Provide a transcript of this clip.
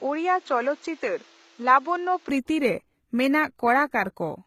ᱳᱰᱤᱭᱟ ᱪᱚᱞᱚᱱ ᱪᱤᱛᱟ.ᱨ ᱞᱟᱵᱚᱬᱭᱚ ᱯᱨᱤᱛᱤ ᱨᱮ ᱢᱮᱱᱟᱜ ᱠᱚᱲᱟᱠᱟᱨ ᱠᱚ